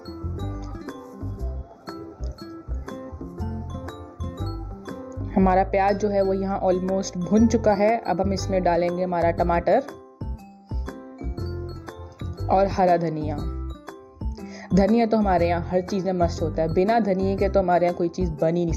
हमारा प्याज जो है वो यहाँ ऑलमोस्ट भुन चुका है अब हम इसमें डालेंगे हमारा टमाटर और हरा धनिया धनिया तो हमारे यहाँ हर चीज़ में मस्त होता है बिना धनिए के तो हमारे यहाँ कोई चीज़ बन ही नहीं